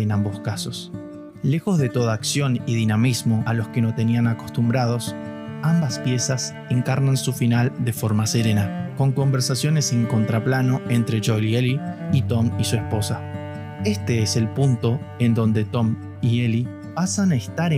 en ambos casos. Lejos de toda acción y dinamismo a los que no tenían acostumbrados, ambas piezas encarnan su final de forma serena, con conversaciones en contraplano entre Joe y Ellie y Tom y su esposa. Este es el punto en donde Tom y Ellie pasan a estar